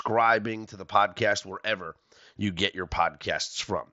subscribing to the podcast wherever you get your podcasts from.